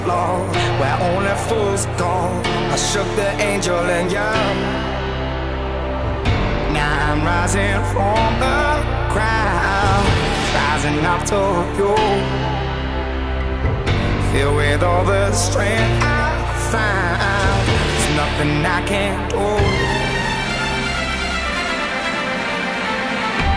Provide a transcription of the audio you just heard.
long, where only fools go I shook the angel and you. Now I'm rising from the crowd Rising up to you Filled with all the strength I find There's nothing I can't do